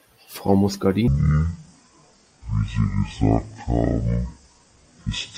Frau Muscardini, wie Sie gesagt haben, ist